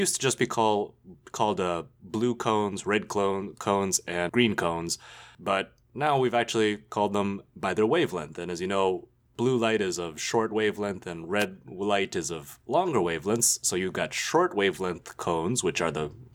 used to just be call, called uh, blue cones, red clone, cones, and green cones. But now we've actually called them by their wavelength. And as you know, blue light is of short wavelength and red light is of longer wavelengths. So you've got short wavelength cones, which are the